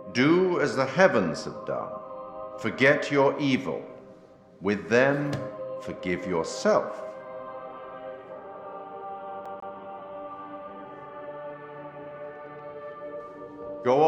Do as the heavens have done. Forget your evil. With them, forgive yourself. Go